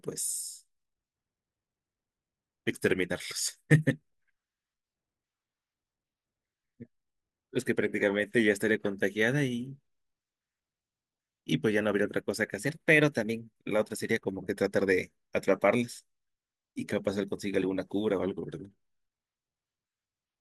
pues exterminarlos. Pues que prácticamente ya estaría contagiada y, y pues ya no habría otra cosa que hacer, pero también la otra sería como que tratar de atraparlas y capaz él consiga alguna cura o algo, ¿verdad?